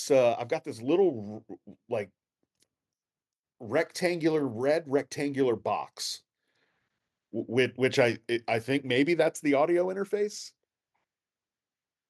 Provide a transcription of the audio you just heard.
uh, I've got this little r- like rectangular red rectangular box, which which I I think maybe that's the audio interface.